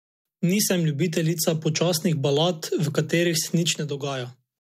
Nisem ljubiteljica počasnih balad, v katerih se nič ne dogaja.